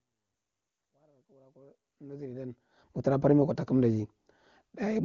primary wa. Wahaka ra kig wuri akwa nurseru gan mig lukwa primary kwa ta kamda ji. Dayi